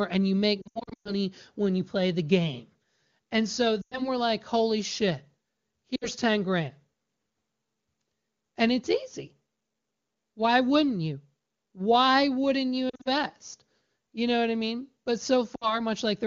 and you make more money when you play the game. And so we're like, holy shit, here's 10 grand. And it's easy. Why wouldn't you? Why wouldn't you invest? You know what I mean? But so far, much like the